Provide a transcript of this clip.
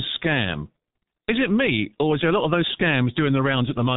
scam. Is it me, or is there a lot of those scams doing the rounds at the